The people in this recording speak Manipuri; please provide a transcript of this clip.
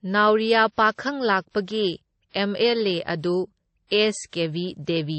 ꯅꯥꯎꯔꯤꯌꯥ ꯄꯥꯈꯪꯂꯥꯛꯄꯒꯤ ꯑꯦꯝ ꯑꯦꯜ ꯑꯦ ꯑꯗꯨ ꯑꯦꯁ ꯀꯦꯕꯤ ꯗꯦꯕꯤꯅꯤ꯫